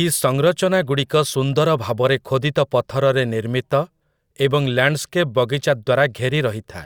ସଂରଚନାଗୁଡ଼ିକ ସୁନ୍ଦର ଭାବରେ ଖୋଦିତ ପଥରରେ ନିର୍ମିତ ଏବଂ ଲ୍ୟାଣ୍ଡସ୍କେପ୍ ବଗିଚା ଦ୍ୱାରା ଘେରି ରହିଥାଏ ।